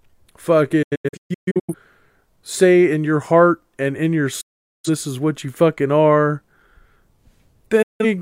fucking if you say in your heart and in your this is what you fucking are, then mean,